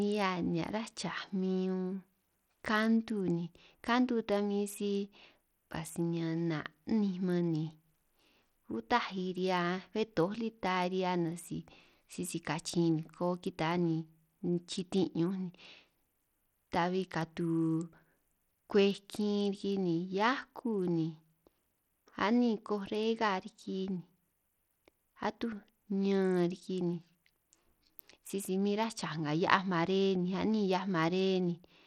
nihia nihiá' rá cháj min unn kantu kantu ta min si ka si sinin niñan na'nínj man ni, utaj ri'hiaj bé toj lí ta ri'hia nnanj si sisi kachin niko kita ni, ni chitin' ñunj ta'bbi katu kwej kin riki ni hiakuj ni anin koj rega riki, atuj ñan riki ni sisi min ráj chaj nga hia'aj mare ni a'nin hia'aj mare ni,